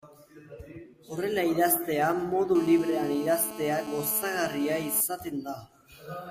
Horrela idaztea, modu librean idaztea, gozagarria izaten da.